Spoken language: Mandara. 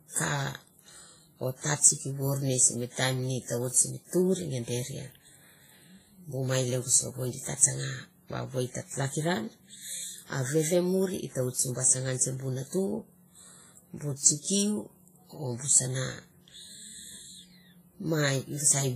ka o tatsik vour ne simi ta oit sim tuir nge deria bu mai lengo sevoi di ta tsanga va evoi ta hakiran a veve muir e ta oit ha vaseingan sim bu natu bu tsikiu, o bu sana mai vasa e